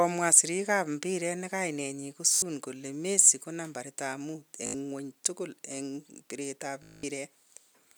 Komwa sirrik ab mpiret ne kainet ko Sun kole Messi ko nambait mut en ngwony tugul en biret ab mpiret